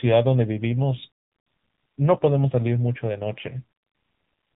ciudad donde vivimos no podemos salir mucho de noche